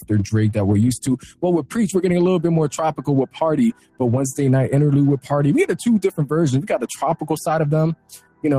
Drake that we're used to. Well, with Preach, we're getting a little bit more tropical with Party, but Wednesday Night Interlude with Party, we get the two different versions. We got the tropical side of them, you